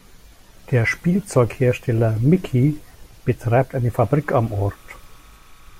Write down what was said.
Der Spielzeughersteller „Micki“ betreibt eine Fabrik am Ort.